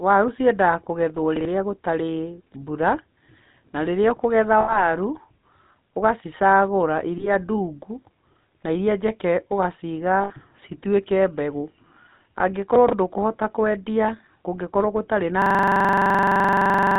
Waru ciendaga kũgethwo rĩrĩa gũtarĩ mbura, na rĩrĩa ũkũgetha waru, ũgacicagũra irĩa ndungu na irĩa njeke ũgaciga cituĩke mbegũ, angĩkorwo ndũkũhota kwendia, kũngĩkorwo gũtarĩ na mũndũ